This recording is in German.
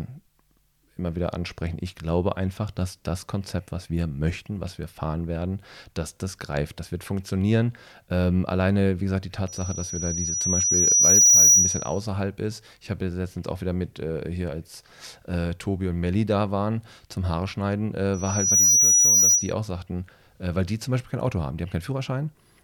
immer wieder ansprechen. Ich glaube einfach, dass das Konzept, was wir möchten, was wir fahren werden, dass das greift. Das wird funktionieren. Ähm, alleine, wie gesagt, die Tatsache, dass wir da diese zum Beispiel, weil es halt ein bisschen außerhalb ist. Ich habe jetzt letztens auch wieder mit äh, hier, als äh, Tobi und Melli da waren zum Haare schneiden, äh, war halt war die Situation, dass die auch sagten, äh, weil die zum Beispiel kein Auto haben, die haben keinen Führerschein